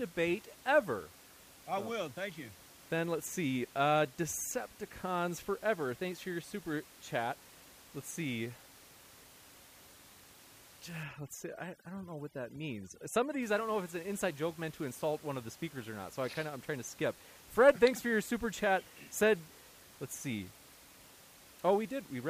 debate ever. I will. Thank you. Then let's see. Uh, Decepticons Forever. Thanks for your super chat. Let's see. Let's see. I, I don't know what that means. Some of these, I don't know if it's an inside joke meant to insult one of the speakers or not. So I kind of, I'm trying to skip. Fred, thanks for your super chat. Said, let's see. Oh, we did. We